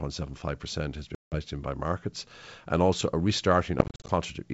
0.75% has been priced in by markets. And also a restarting of its quantitative